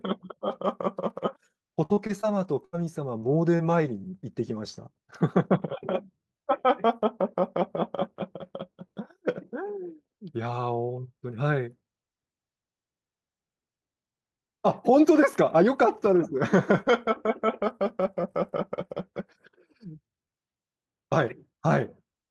仏様と神様詣で参りに行ってきました。いやー、本当に、はい。あ、本当ですかあ、よかったです。はい、はい。